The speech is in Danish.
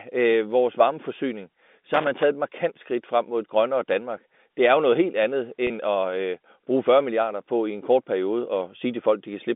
øh, vores varmeforsyning, så har man taget et markant skridt frem mod et grønnere Danmark. Det er jo noget helt andet end at øh, bruge 40 milliarder på i en kort periode og sige til folk, de kan slippe